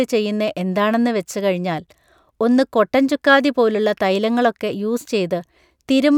ചെയ്യുന്നെ എന്താണെന്ന് വെച്ച് കഴിഞ്ഞാൽ ഒന്ന് കൊട്ടൻ ചുക്കാദി പോലുള്ള തൈലങ്ങളൊക്കെ യൂസ് ചെയ്‌ത്‌